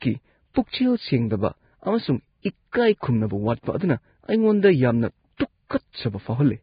ꯄꯨꯛꯆꯦꯜ ꯁꯦꯡꯗꯕ ꯑꯃꯁꯨꯡ ꯏꯀꯥꯏꯈꯨꯝꯅꯕ ꯋꯥꯠꯄ ꯑꯗꯨꯅ ꯑꯩꯉꯣꯟꯗ ꯌꯥꯝꯅ ꯇꯨꯀꯠꯆꯕ ꯐꯥꯎꯍꯜꯂꯦ꯫